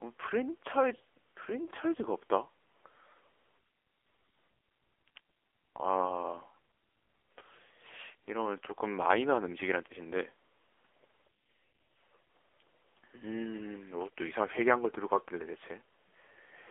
어, 프랜차이즈 프랜차이즈가 없다. 아 이러면 조금 마이너한 음식이란 뜻인데. 음, 이것도 이상 회개한 걸 들고 왔길래 대체